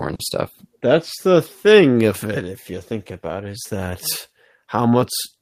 and stuff. That's the thing of it, if you think about, it, is that how much